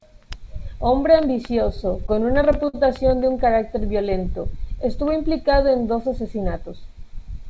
Hombre ambicioso, con una reputación de un carácter violento, estuvo implicado en dos asesinatos.